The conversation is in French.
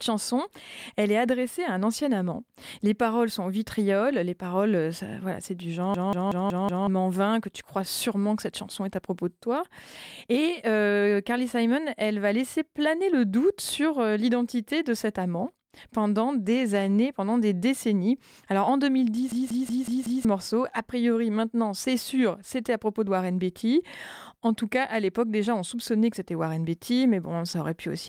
chanson, elle est adressée à un ancien amant. Les paroles sont vitrioles, les paroles, euh, voilà, c'est du genre tellement vain que tu crois sûrement que cette chanson est à propos de toi. Et euh, Carly Simon, elle va laisser planer le doute sur l'identité de cet amant pendant des années, pendant des décennies. Alors en 2010, morceau. A priori, maintenant, c'est sûr, c'était à propos de Warren Beatty. En tout cas, à l'époque, déjà, on soupçonnait que c'était Warren Beatty, mais bon, ça aurait pu aussi